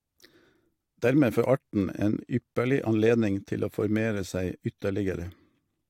Dermed får arten en ypperlig anledning til å formere seg ytterligere.